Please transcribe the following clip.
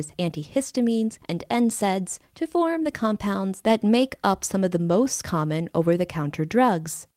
as antihistamines and NSAIDs to form the compounds that make up some of the most common over the counter drugs.